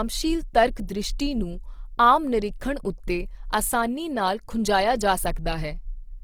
ਵਿਰਾਮਸ਼ੀਲ ਤਰਕ ਦ੍ਰਿਸ਼ਟੀ ਨੂੰ ਆਮ ਨਿਰੀਖਣ ਉੱਤੇ ਅਸਾਨੀ ਨਾਲ ਖੁੰਝਾਇਆ ਜਾ ਸਕਦਾ ਹੈ।